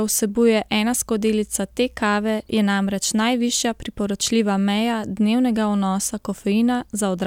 vsebuje ena skodelica te kave, je namreč najvišja priporočljiva meja dnevnega vnosa kofeina za